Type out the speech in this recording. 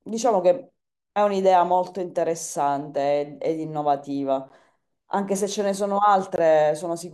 diciamo che è un'idea molto interessante ed, ed innovativa, anche se ce ne sono altre, sono sicura